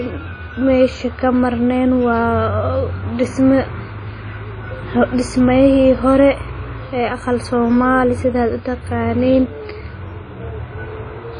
mid mesha ka marnen waa dismayihi hore ee aqal somali sithaad utaqanin,